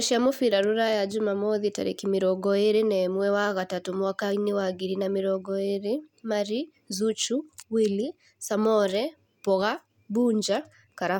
cia mũbira Rūraya Jumamothi tarĩki mĩrongo ĩrĩ na ĩmwe wa gatatũ mwaka wa ngiri igĩrĩ na mĩrongo ĩrĩ: Marĩ, Zuchu, Wili, Samore, Mboga, Bunja, Karaba